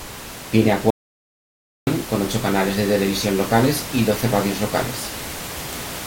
Tiene acuerdos con ocho canales de televisión locales y doce radios locales.